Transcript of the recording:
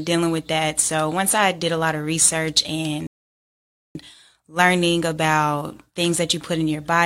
dealing with that. So once I did a lot of research and learning about things that you put in your body